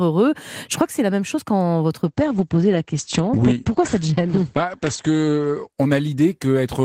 heureux. Je crois que c'est la même chose quand votre père vous posait la question. Oui. Pourquoi cette gêne bah, Parce que on a l'idée qu'être